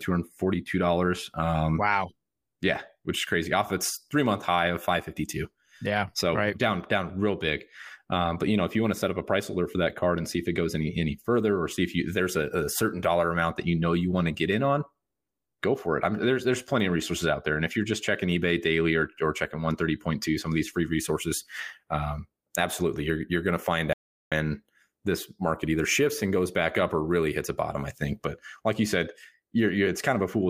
$242. Um, wow. Yeah, which is crazy. Off its three month high of 552. Yeah. So right. down, down real big. Um, but you know, if you want to set up a price alert for that card and see if it goes any any further, or see if you there's a, a certain dollar amount that you know you want to get in on, go for it. I'm, there's there's plenty of resources out there, and if you're just checking eBay daily or or checking 130.2, some of these free resources, um, absolutely, you're you're going to find when this market either shifts and goes back up or really hits a bottom. I think, but like you said, you're, you're it's kind of a fool's